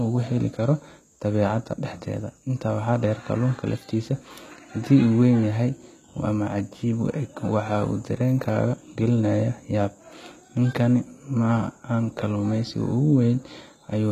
ugu heli karo dabeecadda dhexdeeda. Intaa waxaa dheer, kalluunka laftiisa haddii uu weyn yahay ama cajiib u eg wuxuu dareenkaaga gelinayaa yaab: Ninkan ma kalluumeysigu ugu weynaa ayuu